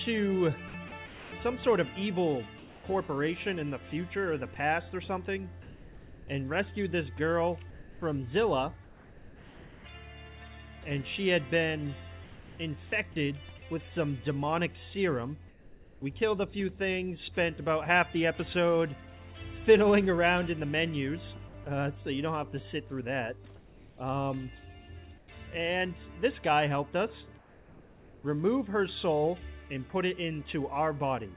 to some sort of evil corporation in the future or the past or something and rescued this girl from Zilla, and she had been infected with some demonic serum. We killed a few things, spent about half the episode fiddling around in the menus, uh, so you don't have to sit through that. Um, and this guy helped us remove her soul and put it into our body.